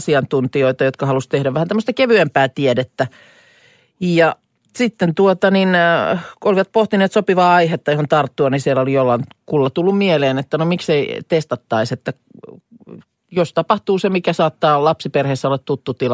asiantuntijoita, jotka halusivat tehdä vähän tämmöistä kevyempää tiedettä. Ja sitten tuota niin, kun olivat pohtineet sopivaa aihetta, johon tarttua, niin siellä oli jollain kulla tullut mieleen, että no miksei testattaisi, että jos tapahtuu se, mikä saattaa lapsiperheessä olla tuttu tilanne,